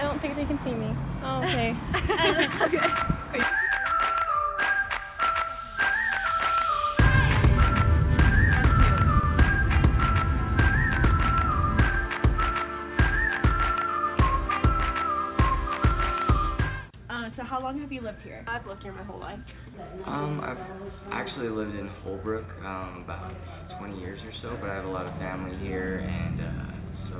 don't think they can see me. Oh, okay. okay. Uh, so how long have you lived here? I've lived here my whole life. Um, I've actually lived in Holbrook um, about 20 years or so, but I have a lot of family here, and uh, so